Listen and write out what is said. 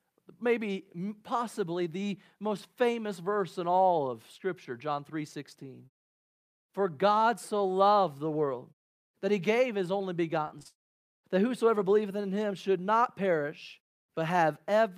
Maybe, possibly, the most famous verse in all of Scripture, John 3 16. For God so loved the world that he gave his only begotten that whosoever believeth in him should not perish, but have